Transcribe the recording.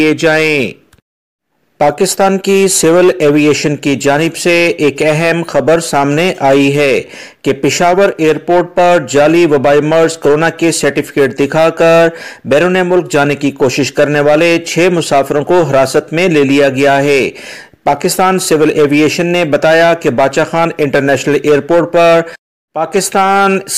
جائیں پاکستان کی civil aviation کی جانب سے ایک اہم خبر سامنے آئی ہے کہ پشاور ایئرپورٹ پر جعلی وبائی مرض کرونا کے سرٹیفکیٹ دکھا کر بیرون ملک جانے کی کوشش کرنے والے چھ مسافروں کو حراست میں لے لیا گیا ہے پاکستان سول ایوییشن نے بتایا کہ باچا خان انٹرنیشنل ایئرپورٹ پر پاکستان